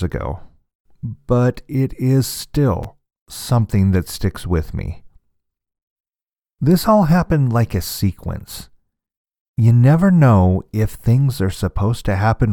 ago, but it is still something that sticks with me. This all happened like a sequence. You never know if things are supposed to happen